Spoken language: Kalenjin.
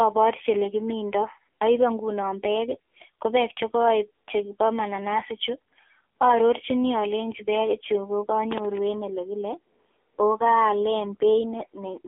akoborchi elekimindoo. Oibe ngunon beek ih ko beek chekoib chebo mananas ichu aarorchini olenji beek ichu kokonyoru en elekile oh kaalen beit